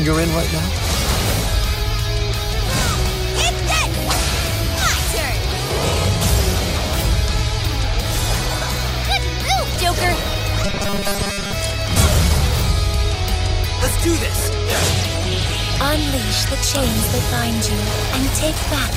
you're in right now? do this! Unleash the chains that bind you and take back